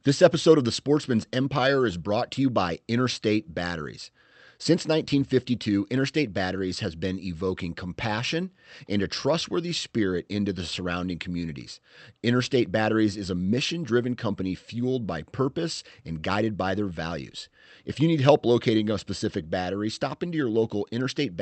This episode of The Sportsman's Empire is brought to you by Interstate Batteries. Since 1952, Interstate Batteries has been evoking compassion and a trustworthy spirit into the surrounding communities. Interstate Batteries is a mission driven company fueled by purpose and guided by their values. If you need help locating a specific battery, stop into your local Interstate